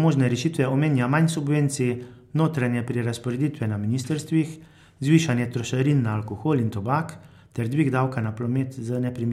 možne rešitve omenja manj subvencij, notranje prerazporeditve na ministrstvih, zvišanje trošarin na alkohol in tobak ter dvig davka na promet z